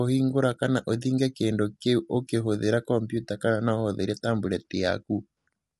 kuhingũra kana ũthinge kĩndũ kĩũ ukihũthira kompiuta kana no ũhũthĩre tablet yakũ